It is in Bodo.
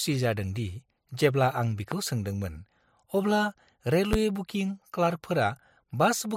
खुसि जादों दि जेब्ला आं बिखौ सोंदोंमोन, अब्ला रेलवे बुकिं क्लार्कफोरा बास